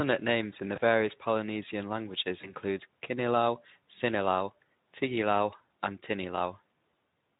names in the various Polynesian languages include Kinilau, Sinilau, Tigilau, and Tinilau.